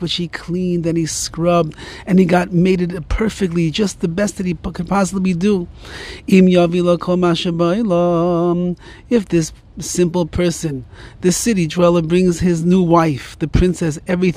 which he cleaned and he scrubbed, and he got mated perfectly, just the best that he could possibly do. If this simple person. The city dweller brings his new wife, the princess, everything